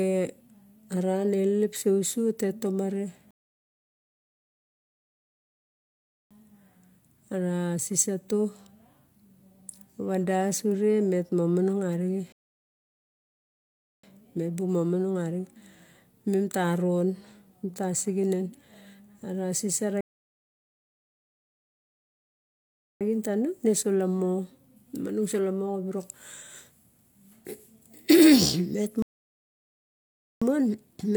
ara ne lelep so usu a tet tomare. A sisa to na vadas ure meo momonong arive me bu momonong arive e bu momonong arixe mem taron mem taxiinen a ra sisa raxin tano ne so lamo na monong so lamo xa virok met mon